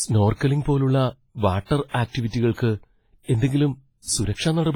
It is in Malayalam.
സ്നോർക്കലിംഗ് പോലുള്ള വാട്ടർ ആക്റ്റിവിറ്റികൾക്ക് എന്തെങ്കിലും സുരക്ഷാ